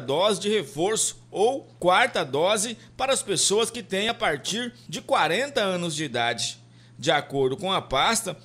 dose de reforço ou quarta dose para as pessoas que têm a partir de 40 anos de idade. De acordo com a pasta,